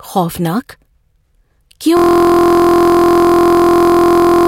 خوفناک؟ کیوں؟